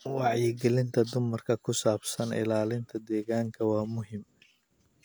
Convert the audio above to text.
Wacyigelinta dumarka ee ku saabsan ilaalinta deegaanka waa muhiim.